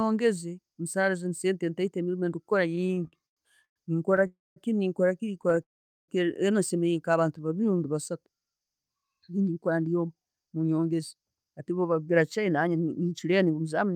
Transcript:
mnyongeze omusara, saha zino sente ntaito emilimu gyendikukora nyingi, nenkora kinu, na kinu, eno essemereire abantu nka babiiri orbundi basatu. Nenkora ndyomu, munyongeze. Hati bwe bagira chei, nanye nchulera ngumizamu